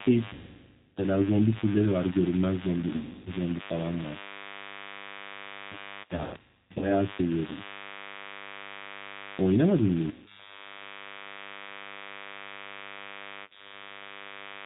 keyifli Mesela zombi türleri var. Görünmez zombi, zombi falan var. Ya ben bayağı seviyordum. Oynamadın mı hiç?